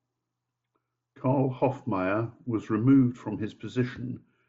Karl Hofmaier was removed from his position